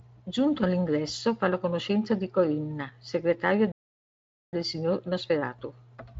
Giunto all'ingresso, fa la conoscenza di Corinna, segretaria del signor Nosferatu.